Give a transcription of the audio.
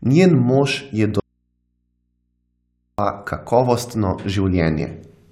Njen mož je sva kakovostno življenje.